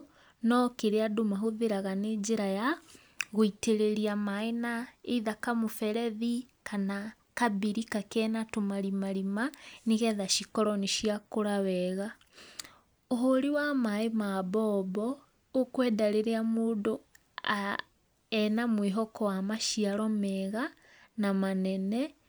no kĩrĩa andũ mahũthĩraga nĩ njĩra ya, gũitĩrĩria maĩ na either kamũberethi, kana kambirika kena tũmarimarima, nĩgetha cikorwo nĩciakũra wega, ũhũri wa maĩ ma mbombo, ũkwenda rĩrĩa mũndũ, ena mwĩhoko wa maciaro mega, na manene,